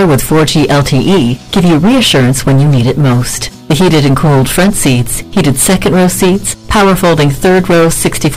with 4G LTE give you reassurance when you need it most. The heated and cooled front seats, heated second row seats, power folding third row 60/40